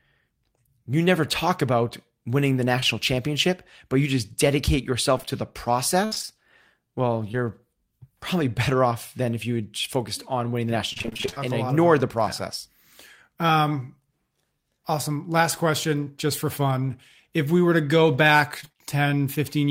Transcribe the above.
you never talk about winning the national championship, but you just dedicate yourself to the process, well, you're probably better off than if you had focused on winning the national championship and ignored the process. Um, awesome. Last question, just for fun. If we were to go back 10, 15